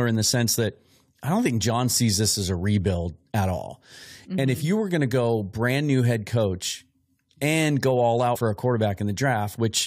in the sense that I don't think John sees this as a rebuild at all. Mm-hmm. And if mm-hmm. you were going to go brand new head coach and go all out for a quarterback in the draft, which